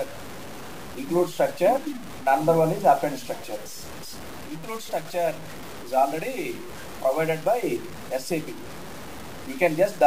include structure, another one is append structure. Include structure is already provided by SAP. You can just